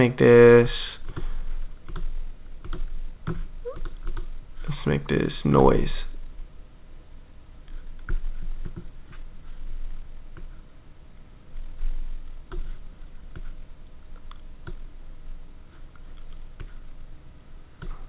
make this, let's make this noise.